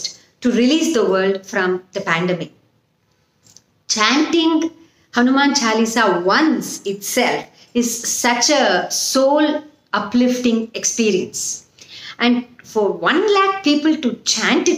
to release the world from the pandemic. Chanting Hanuman Chalisa once itself is such a soul uplifting experience. And for 1 lakh people to chant it